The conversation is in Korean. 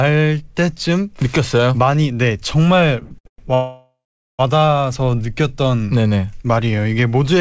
말 때쯤 느꼈어요. 많이 네 정말 와닿아서 느꼈던 네네. 말이에요. 이게 모두에게